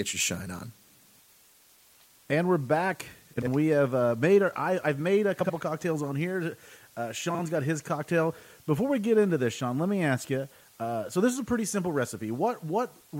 get your shine on. And we're back, and we have uh, made our. I, have made a couple cocktails on here. Uh, Shawn's got his cocktail. Before we get into this, Shawn, let me ask you. Uh, so this is a pretty simple recipe. What what